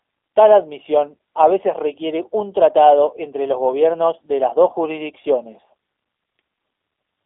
Tal admisión a veces requiere un tratado entre los gobiernos de las dos jurisdicciones.